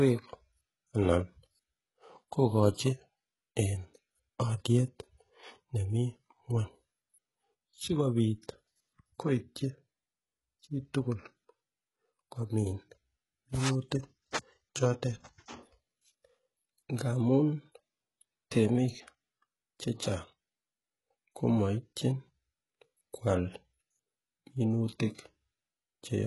anan kokochi en oliet nemii ngweny sikopit koityi chitukul komin minutik chotet ngamun temik chechang komoityin kwal minutik kwak